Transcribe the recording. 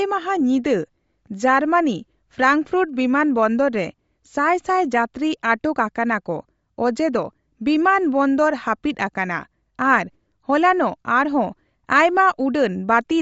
ᱢᱟᱦᱟ ᱧᱤᱫᱟᱹ Germany Frankfurt ᱵᱤᱢᱟᱱᱵᱚᱱᱫᱚᱨ ᱨᱮ ᱥᱟᱭ ᱥᱟᱭ ᱡᱟᱛᱨᱤ ᱟᱴᱚᱠ ᱟᱠᱟᱱᱟ ᱠᱚ ᱚᱡᱮ ᱫᱚ ᱵᱤᱢᱟᱱᱵᱚᱱᱫᱚᱨ ᱦᱟᱯᱤᱫ ᱟᱠᱟᱱᱟ, ᱟᱨ ᱦᱚᱞᱟᱱᱚᱜ ᱟᱨᱦᱚᱸ ᱟᱭᱢᱟ ᱩᱰᱟᱹᱱ ᱵᱟᱹᱛᱤᱞ